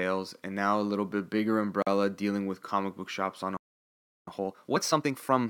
sales, and now a little bit bigger umbrella dealing with comic book shops on a whole. What's something from